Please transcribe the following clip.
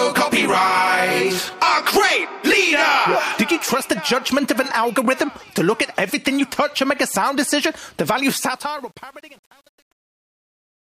trust the judgment of an algorithm? To look at everything you touch and make a sound decision? To value satire or parody and talent difference? All, controlled by copyright,